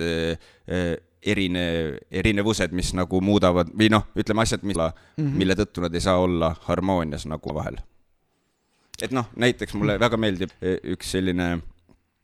erine, eri, erinevused, mis nagu muudavad või noh, ütleme asjad, mis olla mm, -hmm. mille tõttu nad ei saa olla harmoonias nagu omavahel. et noh, näiteks mulle mm -hmm. väga meeldib üks selline